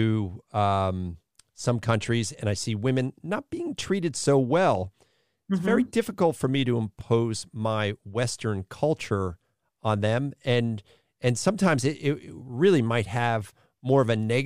to um, some countries and i see women not being treated so well it's mm-hmm. very difficult for me to impose my western culture on them and and sometimes it, it really might have more of a negative